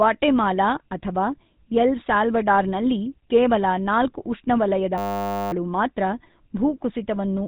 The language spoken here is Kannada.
ಗ್ವಾಟೆಮಾಲಾ ಅಥವಾ ಎಲ್ ಸಾಲ್ವಡಾರ್‌ನಲ್ಲಿ ಕೇವಲ ನಾಲ್ಕು ಉಷ್ಣವಲಯದ ಮಾತ್ರ ಭೂಕುಸಿತವನ್ನು